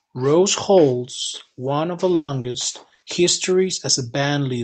Rose holds one of the longest histories as a band